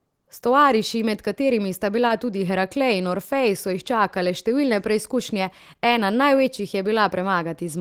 S tovariši, med katerimi sta bila tudi Heraklej in Orfej, so jih čakale številne preizkušnje, ena največjih je bila premagati